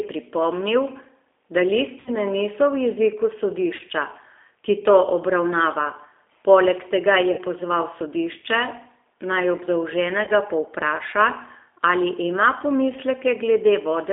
pripomnil, da listine niso v jeziku sodišča, ki to obravnava, poleg tega je pozval sodišče, naj obdolženega povpraša, ali ima pomisleke glede